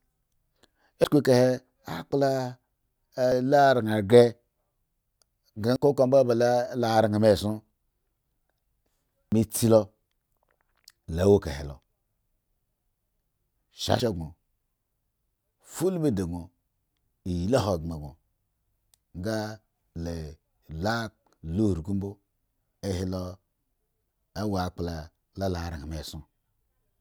Echuku ekahe akpla la ran hgre la ran me eson me tsilo, lo wo ekahelo, shasha gon, fuulbi digon iyili ahobren gon anga le la urgu mbo. ahelo wo akpla la ranme eson.